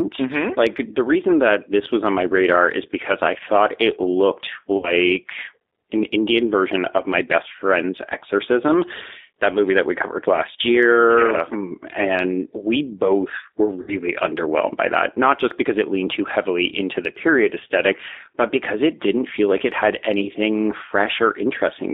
Mm-hmm. Like, the reason that this was on my radar is because I thought it looked like an Indian version of My Best Friend's Exorcism, that movie that we covered last year. Yeah. Mm, and we both were really underwhelmed by that, not just because it leaned too heavily into the period aesthetic, but because it didn't feel like it had anything fresh or interesting